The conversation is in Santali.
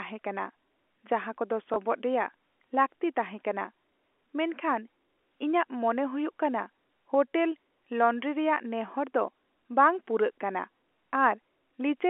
ᱛᱟᱦᱮᱸ ᱠᱟᱱᱟ ᱡᱟᱦᱟᱸ ᱠᱚᱫᱚ ᱥᱚᱵᱚᱫᱽ ᱨᱮᱭᱟᱜ ᱞᱟᱹᱠᱛᱤ ᱛᱟᱦᱮᱸ ᱠᱟᱱᱟ, ᱢᱮᱱᱠᱷᱟᱱ ᱤᱧᱟᱹᱜ ᱢᱚᱱᱮ ᱦᱩᱭᱩᱜ ᱠᱟᱱᱟ ᱦᱳᱴᱮᱞ ᱞᱚᱱᱰᱨᱤ ᱨᱮᱭᱟᱜ ᱱᱮᱦᱚᱨ ᱫᱚ ᱵᱟᱝ ᱯᱩᱨᱟᱹᱜ ᱠᱟᱱᱟ ᱟᱨ ᱞᱤᱪᱟᱹᱲ